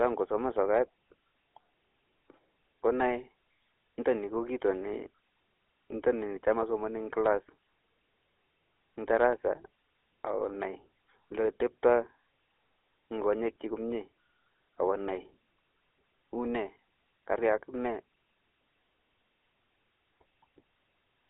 ngosoma sokat konae ntani ko kito ni cham asomani eng class eng darasa ako nai ole teptai eng konyek chi komye ako un karke ak ne